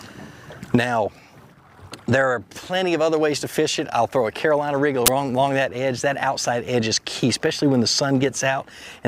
Now, there are plenty of other ways to fish it. I'll throw a Carolina rig along, along, that edge. That outside edge is key, especially when the sun gets out